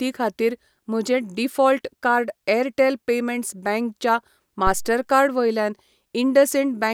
खातीर म्हजें default card Airtel payments bank च्या मास्टरकार्ड वयल्यान इंडसइंड बँक